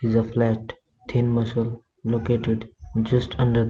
is a flat, thin muscle located just under